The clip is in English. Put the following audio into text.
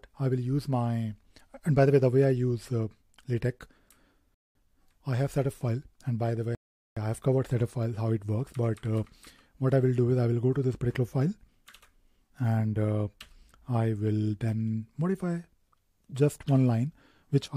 I will use my, and by the way, the way I use uh, LaTeX, I have setup file. And by the way, I have covered setup files, how it works. But uh, what I will do is I will go to this particular file and uh, I will then modify just one line which